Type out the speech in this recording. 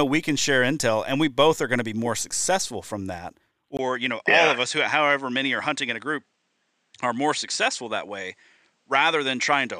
we can share intel and we both are going to be more successful from that. Or, you know, yeah. all of us, who, however many are hunting in a group, are more successful that way rather than trying to